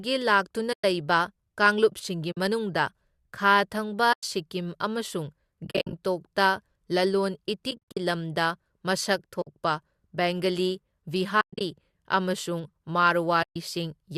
ꯂꯥꯛꯇꯨꯅ ꯂꯩꯕ ꯀꯥꯡꯂꯨꯞꯁꯤꯡꯒꯤ ꯃꯅꯨꯡꯗ ꯈꯥ ꯊꯪꯕ ꯁꯤꯛꯀꯤꯝ ꯑꯃꯁꯨꯡ ꯒꯦꯡꯇꯣꯛꯇ ꯂꯂꯣꯟ ꯏꯇꯤꯛꯀꯤ ꯂꯝꯗ ꯃꯁꯛ ꯊꯣꯛꯄ ꯕꯦꯡꯒꯂꯤ, ꯕꯤꯍꯥꯔꯤ ꯑꯃꯁꯨꯡ ꯃꯥꯔꯋꯥꯔꯤꯁꯤꯡ